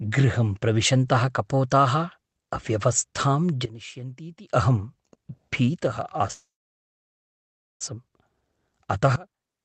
गृहं प्रविशन्तः कपोताः अव्यवस्थां जनयिष्यन्तीति अहं भीतः आसम्, अतः वातायनानाम्